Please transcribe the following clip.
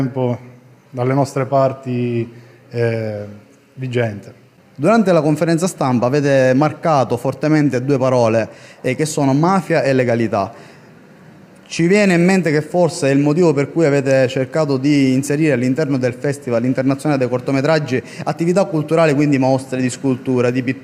tempo dalle nostre parti è vigente. Durante la conferenza stampa avete marcato fortemente due parole eh, che sono mafia e legalità. Ci viene in mente che forse è il motivo per cui avete cercato di inserire all'interno del Festival Internazionale dei Cortometraggi attività culturali, quindi mostre di scultura, di